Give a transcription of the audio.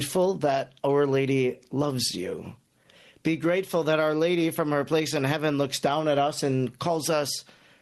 grateful that Our Lady loves you. Be grateful that Our Lady from her place in heaven looks down at us and calls us